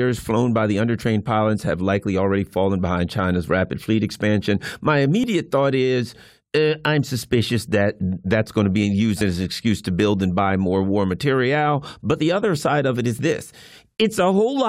flown by the undertrained pilots have likely already fallen behind China's rapid fleet expansion. My immediate thought is uh, I'm suspicious that that's going to be used as an excuse to build and buy more war material. But the other side of it is this it's a whole